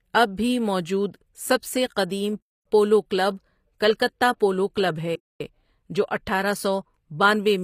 اب بھی موجود سب سے قدیم polo club Calcutta polo club ہے جو اٹھارہ سو بانوے